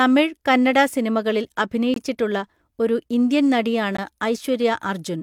തമിഴ്, കന്നഡ സിനിമകളിൽ അഭിനയിച്ചിട്ടുള്ള ഒരു ഇന്ത്യൻ നടിയാണ് ഐശ്വര്യ അർജ്ജുൻ.